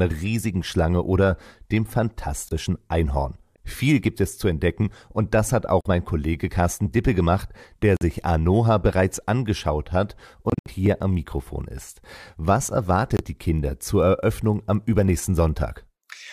riesigen Schlange oder dem fantastischen Einhorn. Viel gibt es zu entdecken und das hat auch mein Kollege Carsten Dippe gemacht, der sich Anoha bereits angeschaut hat und am Mikrofon ist. Was erwartet Kinder zur Eröffnung am übernächsten Sonntag?